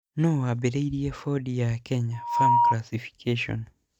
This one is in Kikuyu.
Nũũ waambĩrĩirie bodi ya Kenya Film Classification?